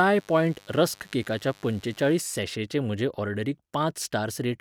चाय point rusk केकाच्या पंचेचाळीस सॅशेचे म्हजे ऑर्डरीक पांच स्टार्स रेट